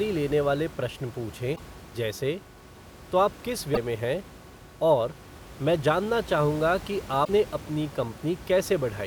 लेने वाले प्रश्न पूछें जैसे, "तो आप किस में हैं?" "और," "मैं जानना चाहूंगा कि आपने अपनी कंपनी कैसे बढ़ाई!"